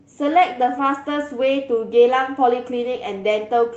select the fastest way to Geylang Polyclinic And Dental